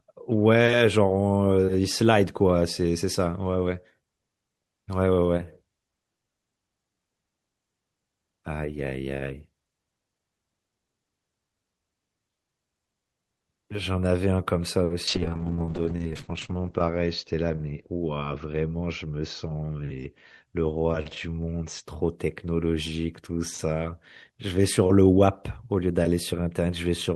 Ouais, genre, on- euh, il slide, quoi, c'est c'est ça. Ouais, ouais. Ouais, ouais, ouais. Aïe, aïe, aïe. J'en avais un comme ça aussi à un moment donné. Et franchement, pareil, j'étais là, mais ouah, vraiment, je me sens mais, le roi du monde. C'est trop technologique, tout ça. Je vais sur le WAP au lieu d'aller sur Internet. Je vais sur